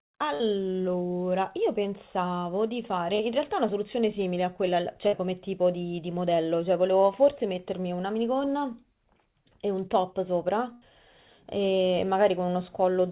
Allora, io pensavo di fare in realtà una soluzione simile a quella, al- cioè come tipo di, di modello, cioè volevo forse mettermi una minigonna e un top sopra, e magari con uno scollo